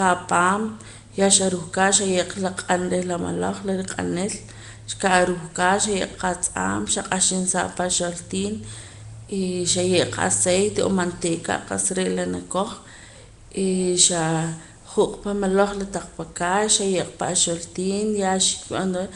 paam ya xaruhkaa xaye' qa la q'an reh la maloj la riq'anil xka aruhkaa xaye' qa atz'aam xaq'axin saa pa axortiin y xaye'qa aceite o mantee'ka qa'sa re' la nakoj eh xaju' qa pan maloj la apakaay xaye' qa pan axortiin ya xkib'an dorar